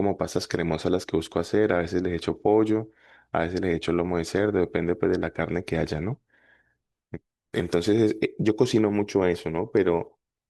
como pastas cremosas las que busco hacer. A veces les echo pollo, a veces les echo lomo de cerdo, depende pues de la carne que haya, ¿no? Entonces, eh, yo cocino mucho eso, ¿no? Pero